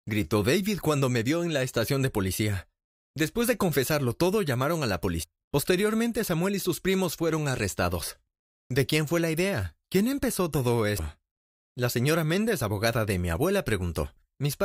gritó David cuando me vio en la estación de policía. Después de confesarlo todo, llamaron a la policía. Posteriormente, Samuel y sus primos fueron arrestados. ¿De quién fue la idea? ¿Quién empezó todo esto? La señora Méndez, abogada de mi abuela, preguntó. Mis